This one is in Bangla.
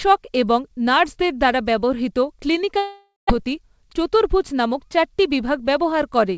এবং নার্সদের দ্বারা ব্যবহৃত ক্লিনিকাল পদ্ধতি, চতুর্ভুজ নামক চারটি বিভাগ ব্যবহার করে।